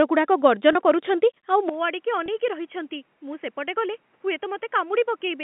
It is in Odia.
କୁକୁରଗୁଡ଼ାକ ଗର୍ଜନ କରୁଛନ୍ତି ଆଉ ମୋ ଆଡ଼ିକି ଅନେଇକି ରହିଛନ୍ତି । ମୁଁ ସେପଟେ ଗଲେ, ହୁଏତ ମତେ କାମୁଡ଼ିପକେଇବେ ।